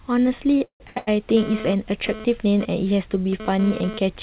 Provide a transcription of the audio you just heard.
honestly I think it's an attractive name and IT has to be funny and catchy